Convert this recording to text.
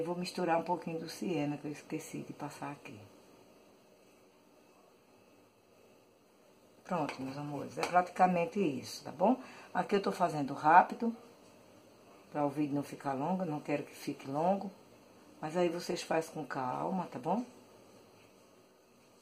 vou misturar um pouquinho do siena, que eu esqueci de passar aqui. Pronto, meus amores, é praticamente isso, tá bom? Aqui eu tô fazendo rápido, para o vídeo não ficar longo, não quero que fique longo. Mas aí vocês fazem com calma, tá bom?